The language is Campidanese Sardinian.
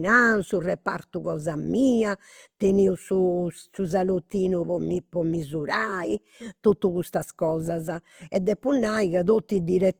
su repartu cosa mia. Tenia su su su salotinu po mi po misurai. Totu custas cosas. E depu nai ca totus i'